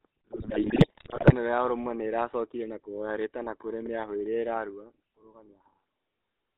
thutha-inĩ ngwatanĩro ya ũrũmwe nĩiracokirie na kuhoya rĩtana kũrĩ mĩahũ yerĩ ĩrĩa ĩrarũa kũrũgamia haaro